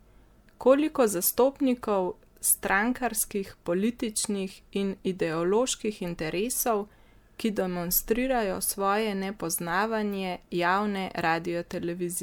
Koliko zastopnikov strankarskih, političnih in ideoloških interesov, ki demonstrirajo svoje nepoznavanje javne radiotelevizije?